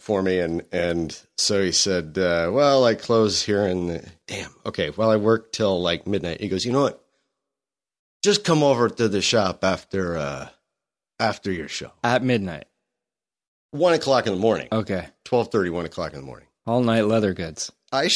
for me, and and so he said, uh, "Well, I close here and damn, okay. Well, I work till like midnight." He goes, "You know what? Just come over to the shop after uh, after your show at midnight, one o'clock in the morning. Okay, twelve thirty, one 1 o'clock in the morning. All night leather goods. I